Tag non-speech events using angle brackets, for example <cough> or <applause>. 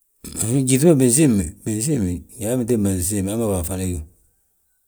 <hesitation> gyíŧe, binsiimi binsiimi, njali ma bintiibi nsiimi hamma bàa ma fana gíw.